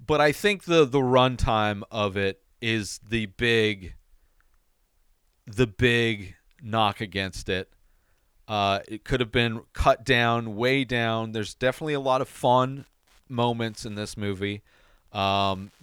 but I think the the runtime of it is the big the big knock against it. Uh, it could have been cut down, way down. There's definitely a lot of fun moments in this movie. Um,